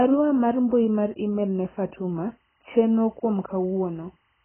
barua mar mbui mar email ne Fatuma, chenro kuom kawuono